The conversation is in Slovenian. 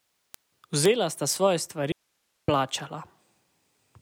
Vzela sta svoje stvari plačala.